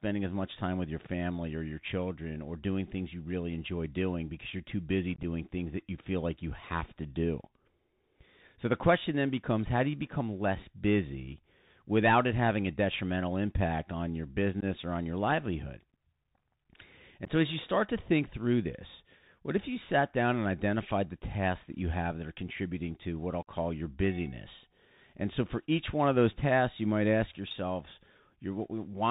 spending as much time with your family or your children or doing things you really enjoy doing because you're too busy doing things that you feel like you have to do. So the question then becomes how do you become less busy without it having a detrimental impact on your business or on your livelihood? And so as you start to think through this, what if you sat down and identified the tasks that you have that are contributing to what I'll call your busyness? And so for each one of those tasks, you might ask yourselves, why